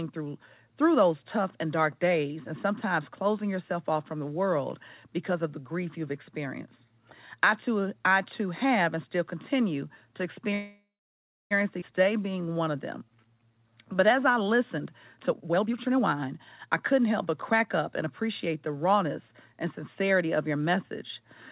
through through those tough and dark days and sometimes closing yourself off from the world because of the grief you've experienced. I too I too have and still continue to experience these today being one of them. But as I listened to Wellbutrin and Wine, I couldn't help but crack up and appreciate the rawness and sincerity of your message.